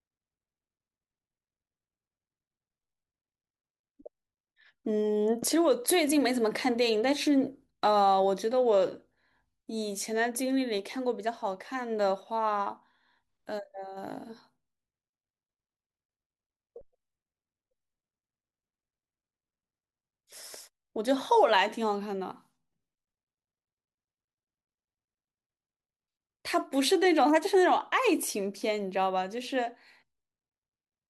嗯，其实我最近没怎么看电影，但是呃，我觉得我以前的经历里看过比较好看的话，呃，我觉得后来挺好看的。它不是那种，它就是那种爱情片，你知道吧？就是